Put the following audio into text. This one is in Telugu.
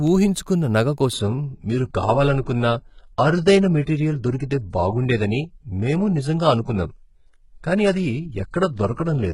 ఊహించుకున్న నగ కోసం మీరు కావాలనుకున్న అరుదైన మెటీరియల్ దొరకితే బాగుండేదని మేము నిజంగా అనుకున్నాం కానీ అది ఎక్కడా దొరకడంలేదు.